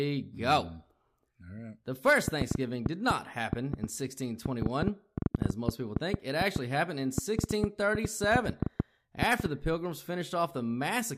we go. Mm. The first Thanksgiving did not happen in 1621, as most people think. It actually happened in 1637, after the Pilgrims finished off the massacre